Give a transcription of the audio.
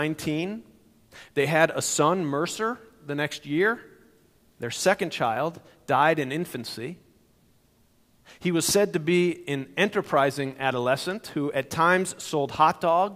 19. They had a son, Mercer, the next year. Their second child died in infancy. He was said to be an enterprising adolescent who at times sold hot dogs